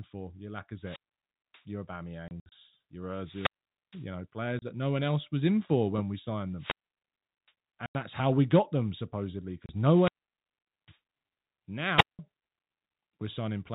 for? Your Lacazettes, your Aubameyangs, your know, players that no one else was in for when we signed And that's how we got them, supposedly, because no Now we're signing